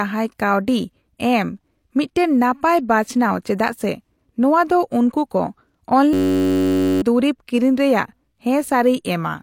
ᱡᱟᱦᱟᱸᱭ ᱠᱟᱹᱣᱰᱤ ᱮᱢ ᱢᱤᱫᱴᱟᱝ ᱱᱟᱯᱟᱭ ᱵᱟᱪᱷᱱᱟᱣ ᱪᱮᱫᱟᱜ ᱥᱮ ᱱᱚᱣᱟ ᱫᱚ ᱩᱱᱠᱩ ᱠᱚ ᱚᱱᱞᱟᱭᱤᱱ ᱫᱩᱨᱤᱵᱽ ᱠᱤᱨᱤᱧ ᱨᱮᱭᱟᱜ ᱦᱮ ᱥᱟᱹᱨᱤᱭ ᱮᱢᱟ ᱾